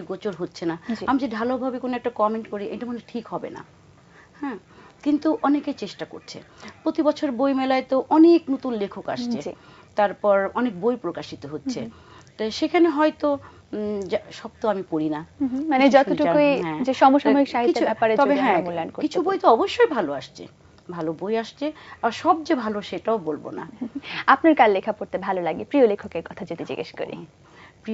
দৃষ্টিগোচর হচ্ছে না আমি যে ঢালোভাবে কোনো একটা কমেন্ট করি এটা মনে ঠিক হবে না কিন্তু অনেকে চেষ্টা করছে প্রতি বছর বই মেলায় তো অনেক নতুন লেখক আসছে তারপর অনেক বই প্রকাশিত হচ্ছে তো সেখানে হয়তো সব তো আমি পড়ি না মানে যতটুকু হ্যাঁ। যে সমসাময়িক সাহিত্যের ব্যাপারে তবে হ্যাঁ কিছু বই তো অবশ্যই ভালো আসছে ভালো বই আসছে আর সব যে ভালো সেটাও বলবো না আপনার কার লেখা পড়তে ভালো লাগে প্রিয় লেখকের কথা যদি জিজ্ঞেস করি